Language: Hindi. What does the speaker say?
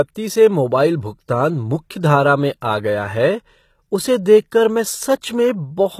गति से मोबाइल भुगतान मुख्य धारा में आ गया है उसे देखकर मैं सच में बहुत